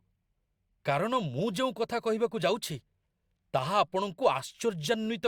କାରଣ ମୁଁ ଯେଉଁ କଥା କହିବାକୁ ଯାଉଛି ତାହା ଆପଣଙ୍କୁ ଆଶ୍ଚର୍ଯ୍ୟାନ୍ୱିତ